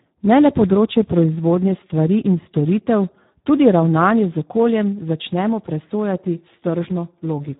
Ne le področje proizvodnje stvari in storitev, tudi ravnanje z okoljem začnemo presojati s tržno logiko.